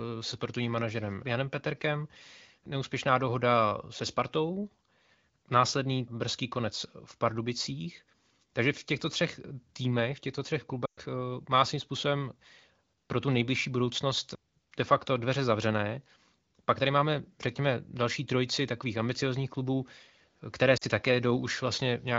eh, se sportovním manažerem Janem Peterkem, neúspěšná dohoda se Spartou, následný brzký konec v Pardubicích. Takže v těchto třech týmech, v těchto třech klubech má svým způsobem pro tu nejbližší budoucnost de facto dveře zavřené pak tady máme, řekněme, další trojici takových ambiciozních klubů, které si také jdou už vlastně nějakou